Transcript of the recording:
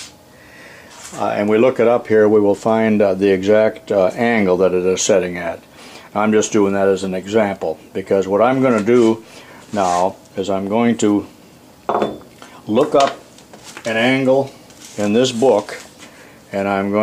uh, and we look it up here, we will find uh, the exact uh, angle that it is setting at. I'm just doing that as an example, because what I'm going to do now is I'm going to look up an angle in this book and I'm